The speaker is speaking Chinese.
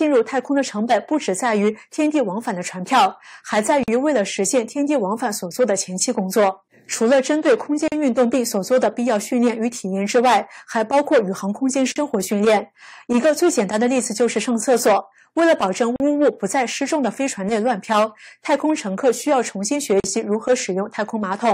入太空的成本不止在于天地往返的船票，还在于为了实现天地往返所做的前期工作。除了针对空间运动病所做的必要训练与体验之外，还包括宇航空间生活训练。一个最简单的例子就是上厕所。为了保证污物不在失重的飞船内乱飘，太空乘客需要重新学习如何使用太空马桶。